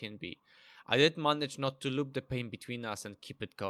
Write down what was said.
can be. I did manage not to loop the pain between us and keep it